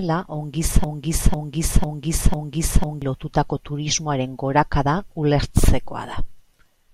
Hala, ongizateari, lotutako turismoaren gorakada ulertzekoa da.